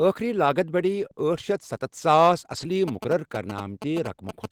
ٲخری لاگت بڑیٛیہِ ٲٹھ شتھ ستستتھ ساس اصلی مُقرر کرنہٕ آمتہِ رقمہٕ کھۄتہٕ